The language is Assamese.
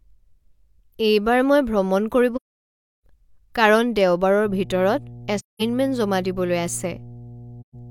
এইবাৰ মই ভ্ৰমণ কৰিব কাৰণ দেওবাৰৰ ভিতৰত এচাইনমেণ্ট জমা দিবলৈ আছে।